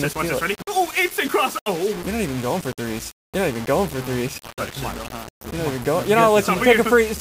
this. Watch this. Ready? Oh, instant cross. Oh. You're not even going for threes. You're not even going for oh, threes. You're not even going. You know, listen. Take a free.